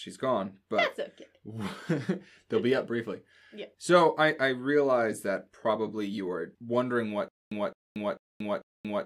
she's gone. But that's okay. they'll be up briefly. Yeah. So I, I realize that probably you are wondering what about,